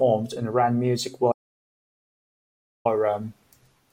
performed and ran music forum.